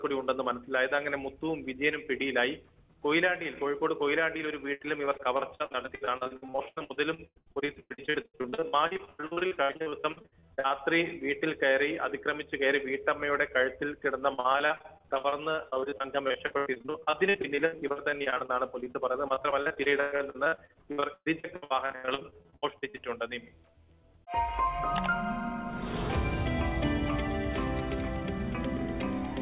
കൂടി ഉണ്ടെന്ന് മനസ്സിലായത് അങ്ങനെ മുത്തുവും വിജയനും പിടിയിലായി കൊയിലാണ്ടിയിൽ കോഴിക്കോട് കൊയിലാണ്ടിയിൽ ഒരു വീട്ടിലും ഇവർ കവർച്ച നടത്തിയതാണ് അതിന്റെ മോഷണം മുതലും പോലീസ് പിടിച്ചെടുത്തിട്ടുണ്ട് മാഹി പള്ളൂരിൽ കഴിഞ്ഞ ദിവസം രാത്രി വീട്ടിൽ കയറി അതിക്രമിച്ചു കയറി വീട്ടമ്മയുടെ കഴുത്തിൽ കിടന്ന മാല കവർന്ന് ഒരു സംഘം രക്ഷപ്പെട്ടിരുന്നു അതിന് പിന്നിലും ഇവർ തന്നെയാണെന്നാണ് പോലീസ് പറയുന്നത് മാത്രമല്ല ചിലയിടങ്ങളിൽ നിന്ന് ഇവർ ഇരുചക്ര വാഹനങ്ങളും മോഷ്ടിച്ചിട്ടുണ്ട് നിമി